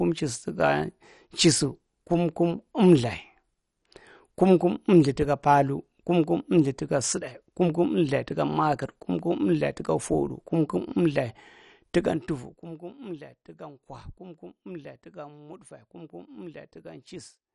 kum chis tukan chisu kum kum emlthae, kum kum emlthu tuka paalthu, kum kum emlthu tuka sutdae, kum kum emlthae tuka maakir, kum kum emlthae tuka footdu, kum kum emlthae, tuka kwa, kum kum emlthay tukan’chis,